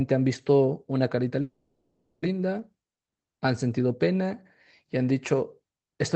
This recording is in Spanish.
han visto una carita linda, han sentido pena y han dicho, estoy